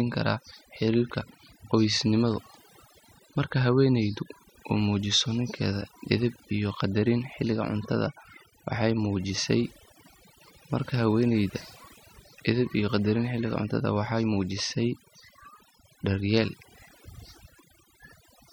karo xiriirka qoysnimo. Marka haweeneydu u muujiso ninkeeda edeb iyo qadarin xilliga cuntada, waxay muujineysaa daryeel,